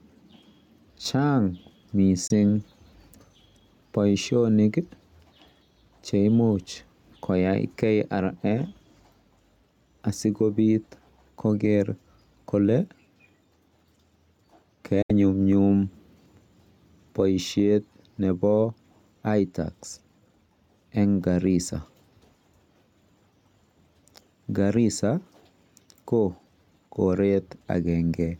Chaang mising boisionik cheimuch koyayai KRA asikoker kole kenyumnyum boisiet nebo ITAX eng Garissa. Garissa ko koret agenge